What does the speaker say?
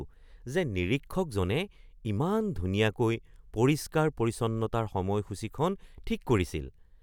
যে নিৰীক্ষকজনে ইমান ধুনীয়াকৈ পৰিষ্কাৰ-পৰিচ্ছন্নতাৰ সময়সূচীখন ঠিক কৰিছিল!